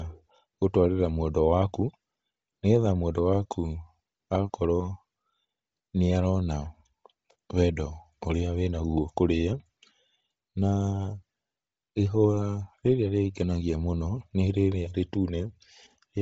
gũtwarĩra mwenda wakũ nĩ getha mwendwa wakũ agakorwo nĩarona wendo ũrĩa wĩnagũo kũrĩ ye, na ihũa rĩrĩa rĩgenagĩa mũno nĩ rĩrĩa rĩtũne